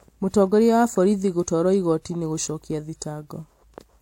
Mũtongoria wa borithi gũtwarwo igoti-inĩ gũcokia thitango